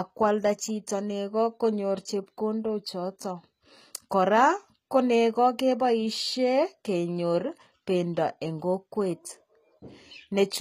akoalda chito negoo konyor chepkondok choto. Koraa, ko negoo keboishe kenyor pendoo en kokwet. Neechu